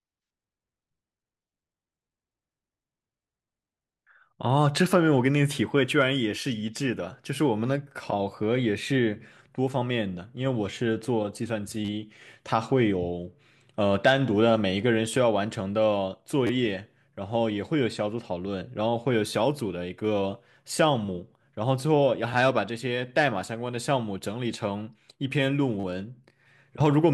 哦，这方面我跟你的体会居然也是一致的，就是我们的考核也是多方面的，因为我是做计算机，它会有呃单独的每一个人需要完成的作业，然后也会有小组讨论，然后会有小组的一个项目，然后最后也还要把这些代码相关的项目整理成一篇论文，然后如果